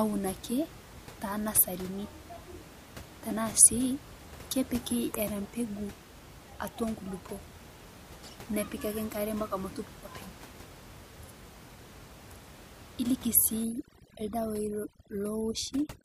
euun ake ta nasarini tana sii kepiiki era mbeguu atua nkulupoo, nepiik ake nkaare mpakaa metuupuku oopeny. Ilikii sii ldewai looshii